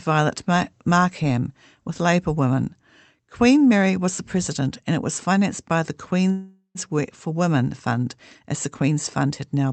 Violet Markham with labour women. Queen Mary was the president, and it was financed by the Queen's Work for Women Fund, as the Queen's Fund had now